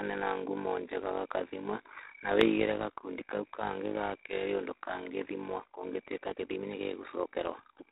na ngumo njega gagathimwo na wĩigĩre gakundi kau kangĩ ga kerĩ ũndũ kangĩthimwo kũngĩtũĩka gĩthimi nĩgĩgũcokerwo.